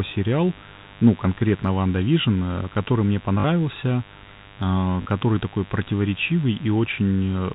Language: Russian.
сериал, ну, конкретно «Ванда Вижн», э, который мне понравился, э, который такой противоречивый и очень